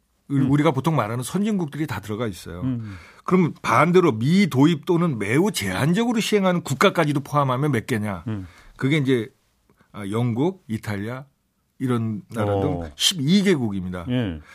음. 우리가 보통 말하는 선진국들이 다 들어가 있어요. 음. 그럼 반대로 미도입 또는 매우 제한적으로 시행하는 국가까지도 포함하면 몇 개냐? 음. 그게 이제 아, 영국, 이탈리아, 이런 나라등 12개국입니다. 어. 예.